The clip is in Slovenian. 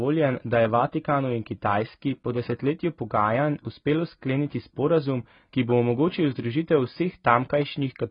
zadovoljen, da je Vatikanu in Kitajski po desetletju pogajanj uspelo skleniti sporazum, ki bo omogočil združitev vseh tamkajšnjih